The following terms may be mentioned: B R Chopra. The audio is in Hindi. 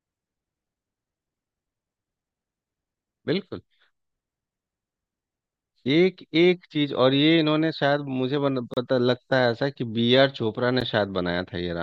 बिल्कुल एक एक चीज और ये इन्होंने शायद मुझे बन, पता लगता है ऐसा कि बी आर चोपड़ा ने शायद बनाया था ये